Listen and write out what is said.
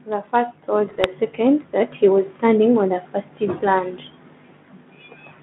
The first told the second that he was standing on the first's land.